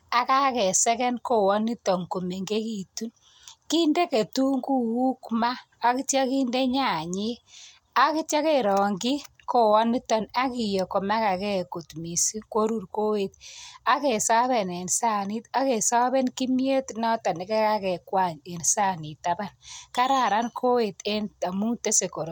ak kakesen kowanitok komengekitu , kinde kitunguik maa, akkitio kinde nyanyek, akitio kerong'chi kow anitok akiyo komagagei kot mising korur kowet. Ak kesavan eng sanit akesavan kimyet notok nekakekwan'y eng sanit. Kararan kowet amun tesei